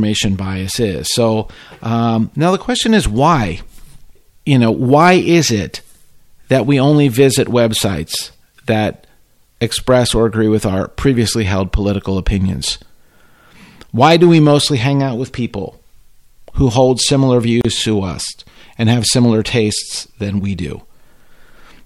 bias is. So um, now the question is why? You know, why is it that we only visit websites that express or agree with our previously held political opinions? Why do we mostly hang out with people who hold similar views to us and have similar tastes than we do?